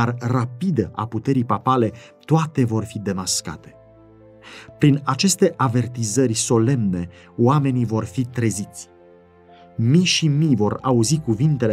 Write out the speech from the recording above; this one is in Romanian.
rapidă a puterii papale, toate vor fi demascate. Prin aceste avertizări solemne, oamenii vor fi treziți. Mii și mii vor auzi cuvintele